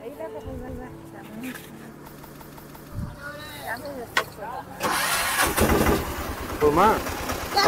போமா